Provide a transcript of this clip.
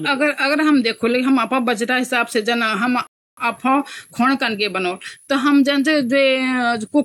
अगर म्येरू अपरा देश माँ खाणों कू रेस्तरां व्होंदू त मि पकोंदू -पनीर दो प्याजा, दाल तड़का, मशरूम